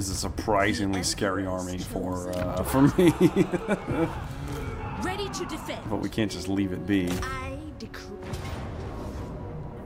is a surprisingly scary army for uh, for me. Ready to defend. But we can't just leave it be.